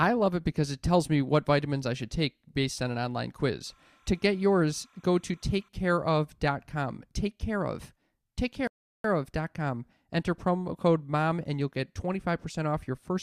I love it because it tells me what vitamins I should take based on an online quiz. To get yours, go to takecareof.com. Take care of. Takecareof.com. Enter promo code MOM and you'll get 25% off your first